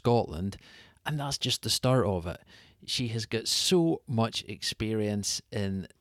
Scotland, and that's just the start of it. She has got so much experience in